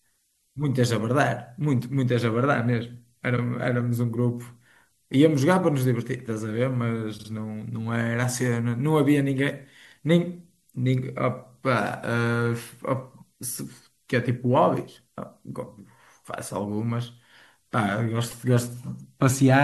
Muitas a verdade, muito, muitas a verdade mesmo. Éram- Éramos, um grupo. Íamos jogar para nos divertir, estás a ver? Mas não, não era a cena, não havia ninguém, nem, nem opa, ah, op- se- que é tipo hobbies. Ah, go- faço algumas, pá, gosto, gosto de passear,